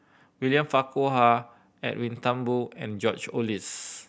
William Farquhar Edwin Thumboo and George Oehlers